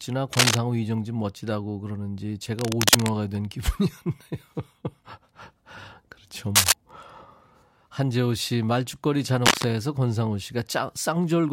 어찌나 권상우 이정진 멋지다고 그러는지 제가 오징어가 된 기분이었네요. 그렇죠 뭐. 한재호 씨 말죽거리 잔혹사에서 권상우 씨가 짜, 쌍절곤